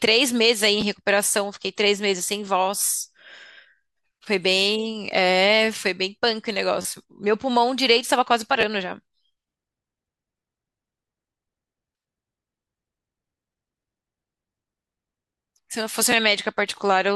três meses aí em recuperação, fiquei três meses sem voz. Foi bem, é, foi bem punk o negócio. Meu pulmão direito estava quase parando já. Se eu fosse minha médica particular, eu